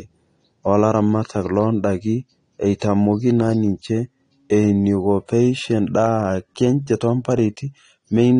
oolaramatak loondaiki, eitamoki naa ninche eneiko peisho ndaiki enye toompareti